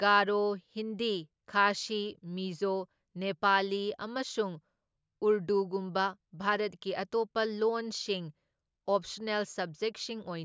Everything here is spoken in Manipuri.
ꯒꯥꯔꯣ, ꯍꯤꯟꯗꯤ, ꯈꯥꯁꯤ, ꯃꯤꯖꯣ, ꯅꯦꯄꯥꯂꯤ, ꯑꯃꯁꯨꯡ ꯎꯔꯗꯨꯒꯨꯝꯕ ꯚꯥꯔꯠꯀꯤ ꯑꯇꯣꯞꯄ ꯂꯣꯟꯁꯤꯡ ꯑꯣꯞꯁꯅꯦꯜ ꯁꯕꯖꯦꯛꯠꯁꯤꯡ ꯑꯣꯏꯅ